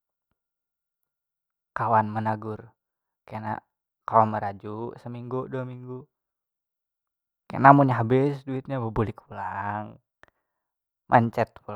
kawan managur kena kawa meraju seminggu dua minggu, kena munnya habis duitnya bebulik pulang manchat